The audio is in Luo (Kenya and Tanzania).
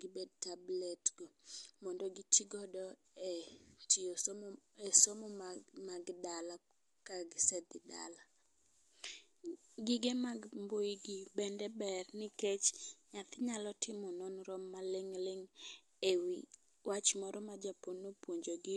gibed tablet go mondo gitii godo e tiyo e somo mag mag dala kagisedhi dala . Gige mag mbui gi bende ber nikech nyathi nyalo timo nonro malingling' ewi wach moro ma japuonj nopuonjo gi